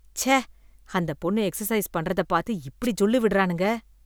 ச்சே அந்த பொண்ணு எக்ஸைஸ் பண்றதை பார்த்து இப்படி ஜொள்ளு விட்றானுங்க.